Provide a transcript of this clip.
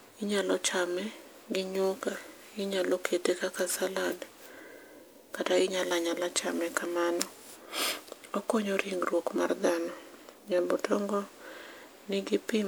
Inyalo chame gi nyuka, inyalokete kaka salad kata inyalanyala chame kamano. Okonyo ringruok mar dhano. Nyambotombo nigi pii